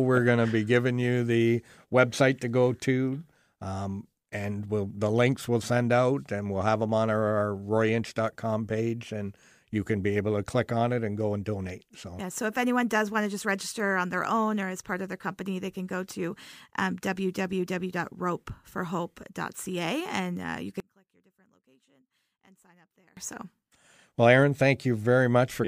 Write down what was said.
we're going to be giving you the website to go to. Um, and we'll, the links we'll send out and we'll have them on our, our royinch.com page. And you can be able to click on it and go and donate. So yeah, so if anyone does want to just register on their own or as part of their company, they can go to um, www.ropeforhope.ca and uh, you can click your different location and sign up there. So. Well, Aaron, thank you very much for